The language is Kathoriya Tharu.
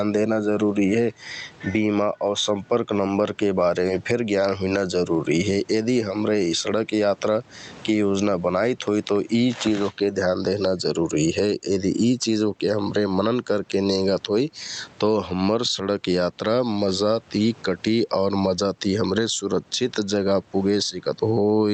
ध्यान देहना जरुरी हे । बिमा आउ सम्पर्क नम्बरके बारेमे फेर जानकारी हुइना जरुरी हे यदि हमरे यि सडक यात्राके योजना बनाइथोइ तौ यि चिझ ओहके ध्यान देहना जरुरी हे । यदि यि चिझ ओहके हमरे मनन करके नेंगत होइ तौ हम्मर सडकके यात्रा मजाति कटि आउर मजा ति हमरे सुरक्षित जगह पुगे सिकत होइ